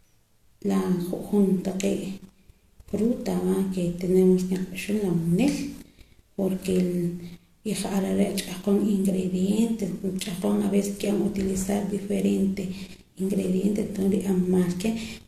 la ju'jun taqee' fruta va ke tenemos ke nqak'uxum la munil porke y ja'ar are' ch'ahqon ingredientes wula ch'ahqon nki'an utilizar diferente ingrediente entonce nri'an maal kieh